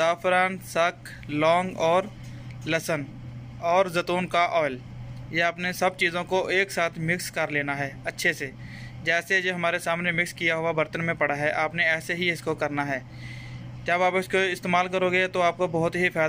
ज़ाफ़रान सक लौंग और लहसन और जैतून का ऑयल ये आपने सब चीज़ों को एक साथ मिक्स कर लेना है अच्छे से जैसे जो हमारे सामने मिक्स किया हुआ बर्तन में पड़ा है आपने ऐसे ही इसको करना है जब आप इसको इस्तेमाल करोगे तो आपको बहुत ही फ़ायदा